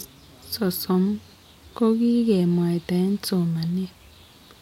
sosom kogikemwaita en somanet